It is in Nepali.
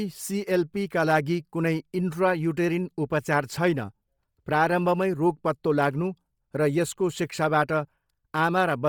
सिएलपीका लागि कुनै इन्ट्रायुटेरिन उपचार छैन, प्रारम्भमै रोग पत्तो लाग्नु र यसको शिक्षाबाट आमा र